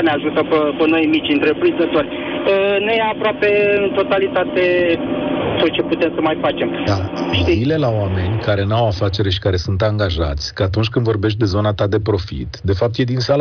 ne ajută pe, pe noi mici întreprinzători. Ne ia aproape în totalitate tot ce putem să mai facem. Da. Zile la oameni care n-au afacere și care sunt angajați, că atunci când vorbești de zona ta de profit, de fapt e din